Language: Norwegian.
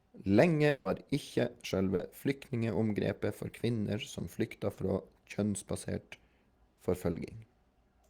Lenge var ikkje sjølve flyktninge-omgrepet for kvinner som flykta frå kjønnsbasert forfølging.